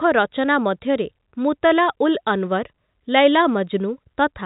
ରଚନା ମଧ୍ୟରେ "ମୁତଲା ଉଲ୍ଅନୱର", "ଲୈଲା ମଜ୍‌ନୁ" ତଥା